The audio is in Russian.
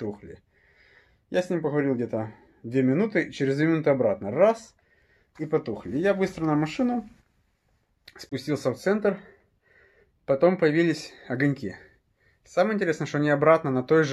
тухли. Я с ним поговорил где-то две минуты, через две минуты обратно, раз, и потухли. Я быстро на машину, спустился в центр, потом появились огоньки. Самое интересное, что они обратно на той